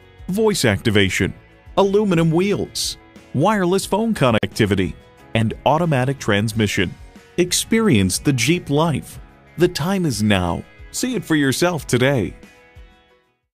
voice activation, aluminum wheels, wireless phone connectivity, and automatic transmission. Experience the Jeep life. The time is now. See it for yourself today.